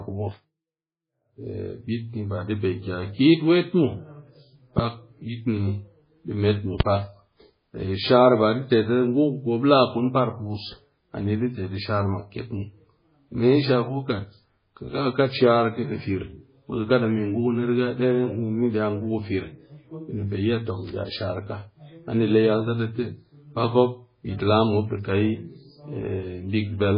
ku mop. Bit ni ɗe ki a kit weet muw pak bit ni de met mɨ pak shar ba a ngu ku mop laa kun par puus a ni ɗe tet a shar ka kek muw, me she ka kat shar ki fir be ki kat a me ngu ku fir be ni pe iya tong a shar ka ani le pak mop bit laa mi mop bit dik vel